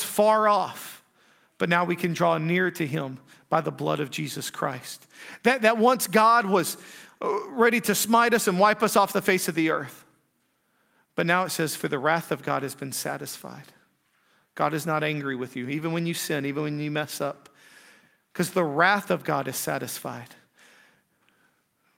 far off, but now we can draw near to him by the blood of Jesus Christ. That, that once God was uh, ready to smite us and wipe us off the face of the earth, but now it says, for the wrath of God has been satisfied. God is not angry with you, even when you sin, even when you mess up because the wrath of God is satisfied.